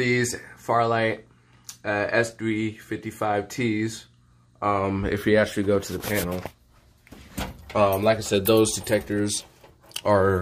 these Fire-Lite uh, S355Ts, um, if we actually go to the panel, um, like I said, those detectors are